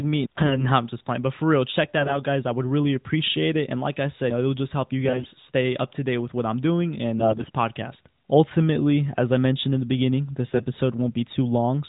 me. Nah, no, I'm just playing, but for real, check that out, guys. I would really appreciate it. And like I said, you know, it'll just help you guys stay up to date with what I'm doing and uh, this podcast. Ultimately, as I mentioned in the beginning, this episode won't be too long,